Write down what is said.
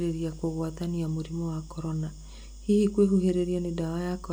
kugwatania mũrimũ wa Korona hihi kwĩhuhĩrĩria nĩ ndawa ya